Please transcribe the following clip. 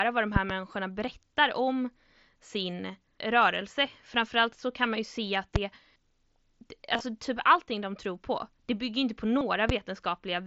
vad de här människorna berättar om sin rörelse. Framförallt så kan man ju se att det, alltså typ allting de tror på, det bygger inte på några vetenskapliga